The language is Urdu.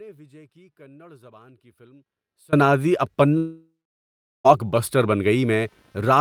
نے سنادی اپّنّا بلاک بسٹر بن گئی, میں